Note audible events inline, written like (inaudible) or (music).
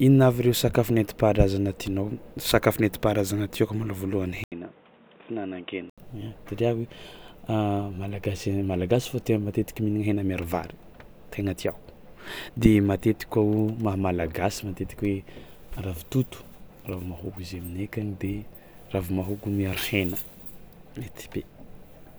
Inona avy ireo sakafo nentim-paharazana tianao? Sakafo nentim-paharazagna tiàko malôha voalôhany hena fihinanan-kena satria (hesitation) malagasy a malagasy fao tia matetiky mihinagna hena miaro vary, tegna tiàko de matetiky koa o maha-malagasy matetiky hoe ravitoto ravi-mahôgo izy aminay akagny de ravi-mahôgo miaro (noise) hena, mety be.